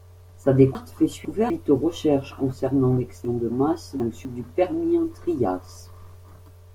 Sa découverte fait suite aux recherches concernant l'extinction de masse du Permien-Trias.